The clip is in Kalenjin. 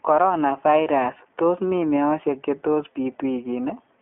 Coronavirus : Tos mii meosyek che tos biit wikini?